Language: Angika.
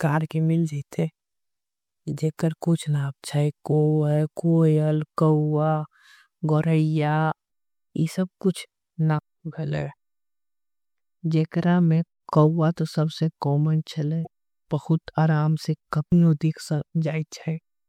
पक्षी के कुछ प्रजाति जाईसे कोयल। कौआ गौरैया ई सब नाम हेले। जेकर में कौआ सब से कॉमन छे। बहुत आराम से दिख जाई छे।